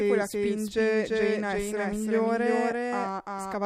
quella che spinge Jane a essere migliore, a